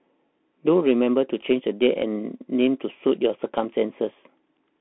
do remember to change the date and name to suit your circumstances